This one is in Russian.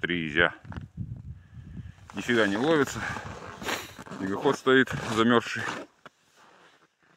три изя. Нифига не ловится. Снегоход стоит замерзший,